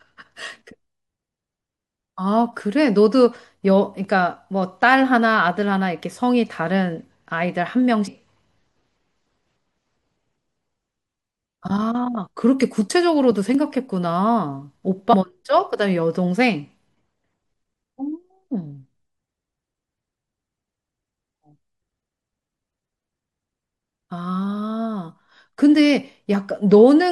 아, 그래. 너도 여, 그러니까 뭐 딸 하나, 아들 하나 이렇게 성이 다른 아이들 한 명씩? 아, 그렇게 구체적으로도 생각했구나. 오빠 먼저, 그다음에 여동생. 오. 아, 근데 약간 너는